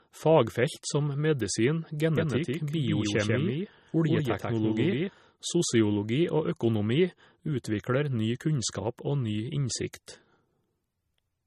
Fagfelt som medisin, genetikk, biokjemi, oljeteknologi, sosiologi og økonomi utvikler ny kunnskap og ny innsikt.